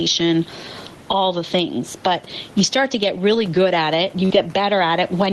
all the things, but you start to get really good at it. You get better at it when